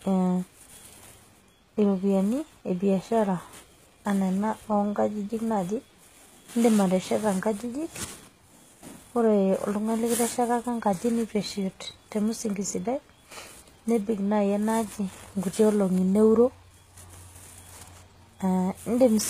iropiyiani ebiashara, ana ena onkajijik naje, idim atesheta inkajijik, ore oltung'ani likiteshetaka nkaji neutu eshet temusinki sidai, nebik naji enaaji nkuti olong'i neuro. Ah idim